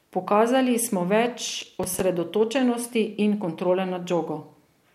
Pokazali smo več osredotočenosti in kontrole nad žogo.